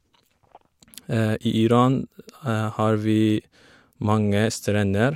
I Iran har vi mange strender.